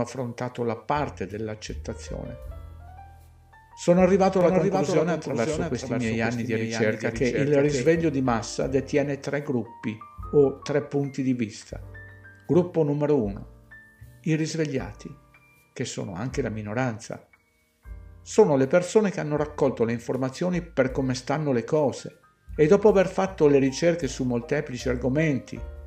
affrontato la parte dell'accettazione. Sono arrivato alla conclusione attraverso questi miei anni di ricerca che il risveglio di massa detiene tre gruppi o tre punti di vista Gruppo numero 1. I risvegliati, che sono anche la minoranza. Sono le persone che hanno raccolto le informazioni per come stanno le cose e dopo aver fatto le ricerche su molteplici argomenti